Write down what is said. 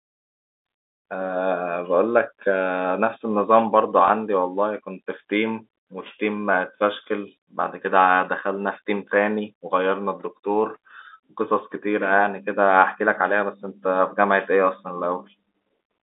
أه بقول لك أه نفس النظام برضو عندي والله كنت في تيم والتيم اتفشكل بعد كده دخلنا في تيم تاني وغيرنا الدكتور قصص كتيرة يعني كده احكي لك عليها بس انت في جامعة ايه اصلا الاول؟